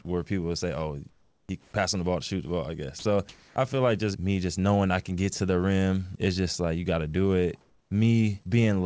where people would say, "Oh, he could pass on the ball to shoot the ball." I guess. So I feel like just me just knowing I can get to the rim, is just like you got to do it. Me being